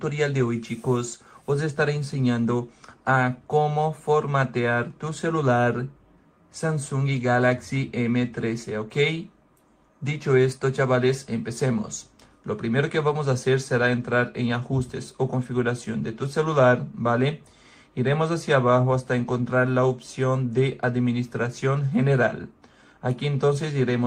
tutorial de hoy chicos, os estaré enseñando a cómo formatear tu celular Samsung Galaxy M13, ¿ok? Dicho esto chavales, empecemos. Lo primero que vamos a hacer será entrar en ajustes o configuración de tu celular, ¿vale? vale Iremos hacia abajo hasta encontrar la opción de Administración General. Aquí entonces iremos